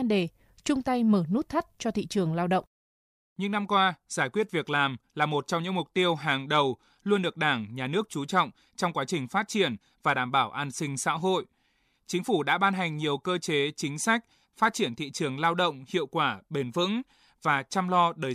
đề “Trung tay mở nút thắt cho thị trường lao động. Những năm qua, giải quyết việc làm là một trong những mục tiêu hàng đầu luôn được Đảng, Nhà nước chú trọng trong quá trình phát triển và đảm bảo an sinh xã hội. Chính phủ đã ban hành nhiều cơ chế chính sách phát triển thị trường lao động hiệu quả, bền vững và chăm lo đời